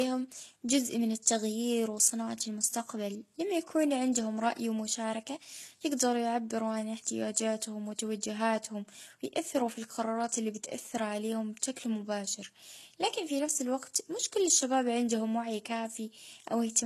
مستقبل البلاد ولازم تكون عندهم